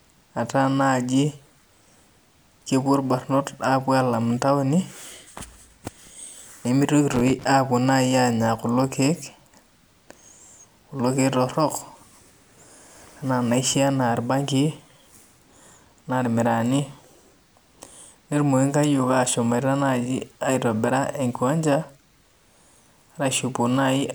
ataa naibkepuo irbarnot alam ntauni nimitoki apuo anya kulo kiek torok ana enaisho orbangii na irmiraani netumoki nai aitobira enkiwanja apuo